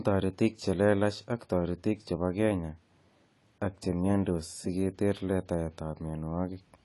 toritik chelelach ak toritik chebo kenyak ak chemiondos siketer letaetab mionwogik.